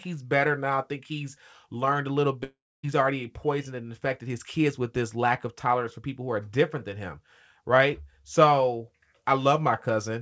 he's better. Now I think he's learned a little bit, he's already poisoned and infected his kids with this lack of tolerance for people who are different than him, right? So I love my cousin,